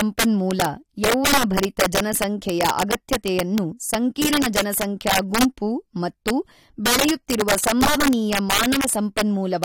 ಸಂಪನ್ಮೂಲ ಯೌವ್ವನಭರಿತ ಜನಸಂಖ್ಯೆಯ ಅಗತ್ಯತೆಯನ್ನು ಸಂಕೀರ್ಣ ಜನಸಂಖ್ಯಾ ಗುಂಪು ಮತ್ತು ಬೆಳೆಯುತ್ತಿರುವ ಸಂಭವನೀಯ ಮಾನವ ಸಂಪನ್ಮೂಲವಾಗಿ